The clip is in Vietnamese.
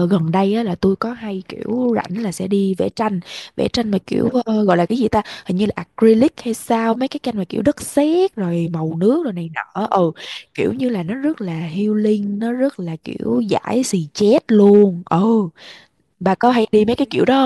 gần đây á, là tôi có hay kiểu rảnh là sẽ đi vẽ tranh vẽ tranh mà kiểu ờ, gọi là cái gì ta hình như là acrylic hay sao mấy cái tranh mà kiểu đất sét rồi màu nước rồi này nọ ừ kiểu như là nó rất là healing nó rất là kiểu giải xì chét luôn ừ bà có hay đi mấy cái kiểu đó